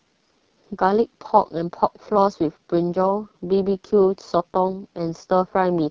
Garlic Pork and Pork Floss with Brinjal B B Q Sotong and Stir Fry Mee